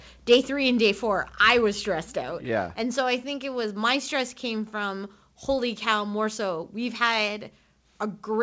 Day three and day four, I was stressed out. Yeah. And so I think it was my stress came from holy cow, more so. We've had a great